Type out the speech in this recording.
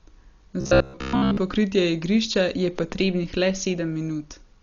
Za popolno pokritje igrišča je potrebnih le sedem minut.